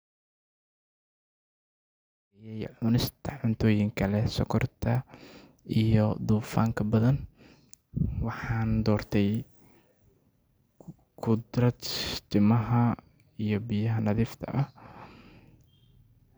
Waxaan sidoo kale yareeyay cunista cuntooyinka leh sokorta iyo dufanka badan, waxaana doortay khudrad, miraha iyo biyaha nadiifta ah.